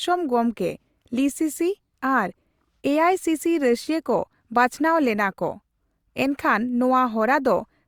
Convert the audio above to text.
ᱫᱤᱥᱚᱢ ᱜᱚᱢᱠᱮ ᱞᱤᱥᱤᱥᱤ ᱟᱨ ᱮᱥᱟᱭᱥᱤᱥᱤ ᱨᱟᱹᱥᱤᱭᱟᱹ ᱠᱚ ᱵᱟᱪᱱᱟᱣ ᱞᱮᱱᱟ ᱠᱚ, ᱮᱱᱠᱷᱚᱱ ᱱᱚᱣᱟ ᱦᱚᱨᱟ ᱫᱚ